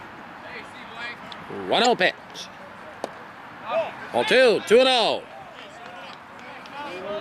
One out oh pitch. Ball two, two and oh.